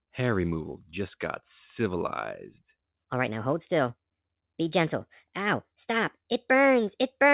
Hair removal just got civilized. All right, now hold still. Be gentle. Ow, stop. It burns. It